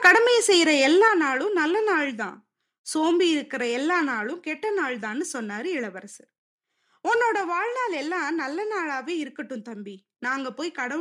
கடமையை செய்யற எல்லா நாளும் நல்ல நாள் தான் சோம்பி இருக்கிற எல்லா நாளும் கெட்ட நாள் தான்னு சொன்னாரு இளவரசர் உன்னோட வாழ்நாள் எல்லாம் நல்ல நாளாவே இருக்கட்டும் தம்பி நாங்க போய்